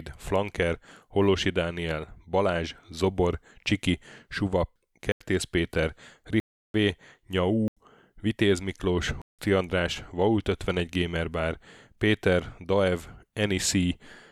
Flanker, Holosi Dániel, Balázs, Zobor, Csiki, Suva, Kertész Péter, Rihárd V, Nyau, Vitéz Miklós, Huszti András, Vault 51 Gamerbar, Péter, Daev, NEC,